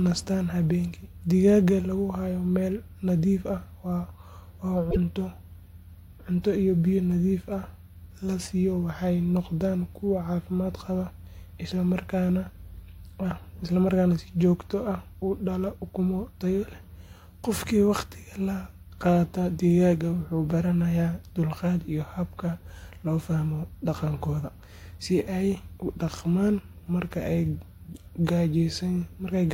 nastaan habeenkii. Digaagga lagu hayo meel nadiif ah oo cunto iyo biyo nadiif ah la siiyo waxay noqdaan kuwo caafimaad qaba isla markaana si joogto ah u dhala ukumo tayo leh. Qofkii waqti la qaata digaagga wuxuu baranayaa dulqaad iyo habka loo fahmo dhaqankooda, sida ay u dhaqmaan marka ay